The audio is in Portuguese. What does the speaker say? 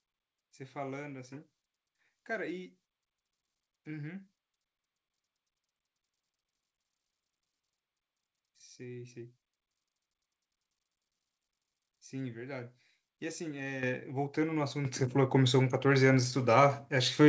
Você falando assim. Cara, e... Uhum. Sei, sei. Sim, verdade. E assim, é, voltando no assunto que você falou que começou com 14 anos a estudar, acho que